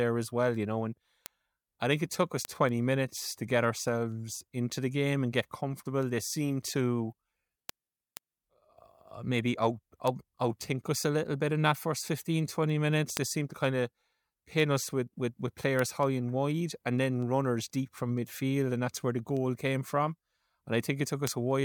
there as well. You know, and I think it took us 20 minutes to get ourselves into the game and get comfortable. They seemed to uh, maybe out out, outthink us a little bit in that first 15, 20 minutes. They seemed to kind of pin us with, with, with players high and wide and then runners deep from midfield. And that's where the goal came from. And I think it took us a while